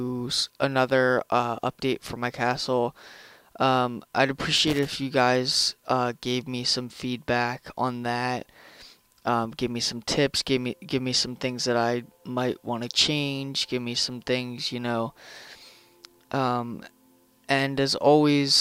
another uh, update for my castle. Um, I'd appreciate if you guys uh, gave me some feedback on that. Um, give me some tips. Give me give me some things that I might want to change. Give me some things, you know. Um, and as always,